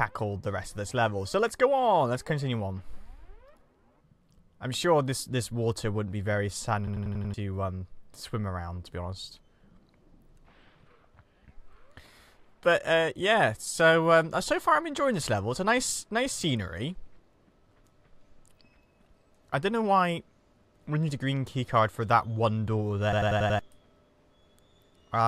tackle the rest of this level. So let's go on. Let's continue on. I'm sure this, this water wouldn't be very sanitary to um, swim around, to be honest. But, uh, yeah. So, um, uh, so far I'm enjoying this level. It's a nice, nice scenery. I don't know why we need a green key card for that one door there.